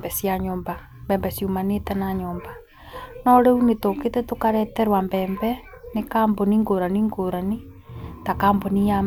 cia nyũmba ciumanĩte nsa nyũmba no rĩu nĩ tũkĩte tũkaretrwo mbembe nĩ kambuni ngurani ngũrani ta kambuni ya